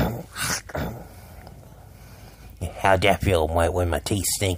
How'd that feel when my teeth stinking